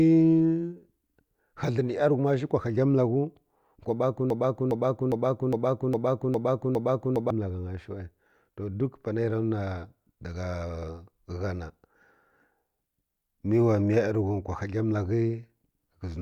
hadlən nə yanghum ma shiw kwa hura mələghəw nkwaba kənu məlghanya shiw to duk pani ya ra nuwi na dagha gha na mə wa miya yanghum kwa hadli məbghə ghə zi